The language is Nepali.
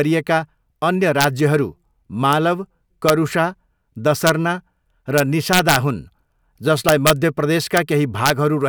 गरिएका अन्य राज्यहरू मालव, करुषा, दसर्ना र निषादा हुन् जसलाई मध्य प्रदेशका केही भागहरू